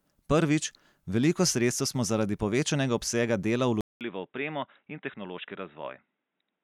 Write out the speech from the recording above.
Prvič, veliko sredstev smo zaradi povečanega obsega dela vložili v opremo in tehnološki razvoj.